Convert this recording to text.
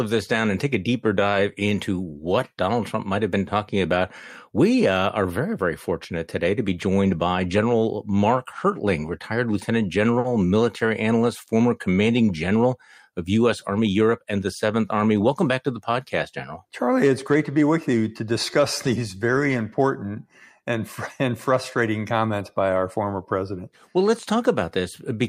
of this down and take a deeper dive into what Donald Trump might have been talking about, we uh, are very, very fortunate today to be joined by General Mark Hertling, retired Lieutenant General, military analyst, former commanding general of U.S. Army Europe and the Seventh Army. Welcome back to the podcast, General. Charlie, it's great to be with you to discuss these very important and fr- and frustrating comments by our former president. Well, let's talk about this